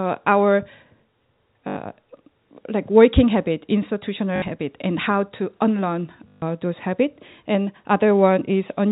uh, our uh, like working habit, institutional habit, and how to unlearn uh, those habits. And other one is